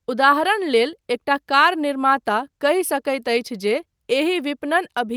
उदाहरण लेल, एकटा कार निर्माता कहि सकैत अछि जे एहि विपणन